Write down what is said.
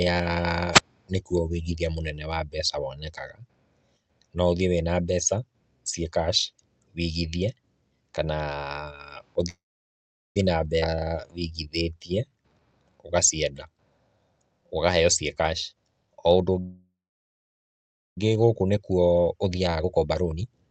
nĩkuo wũigithia mũnene wa mbeca wonekaga, no ũthiĩ wĩna mbeca, ciĩ cash wũigithie, kana ũthiĩ na mbeca wũigithĩtie ũgacienda, ũkaheo ciĩ cash, o ũndũ ũngĩ gũkũ nĩkuo ũthiaga gũkomba rũni,